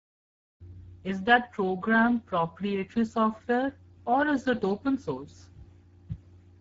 Is that program proprietary software, or is it open source?